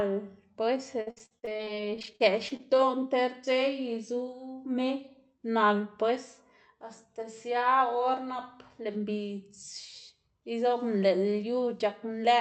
pues este xkëꞌ xidoꞌ nter dze y zu me nal pues asta sia or nap lëꞌ mbidz izobna lëꞌ lyu c̲h̲ak nlëꞌ